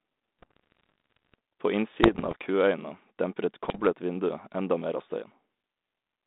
På innsiden av kuøynene demper et koblet vindu enda mer av støyen.